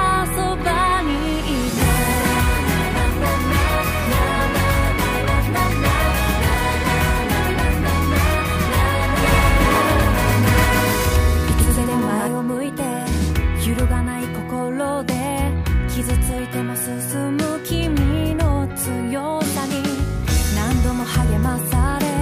そばにいていつでも前を向いて揺るがない心傷ついても進む君の強さに何度も励まされ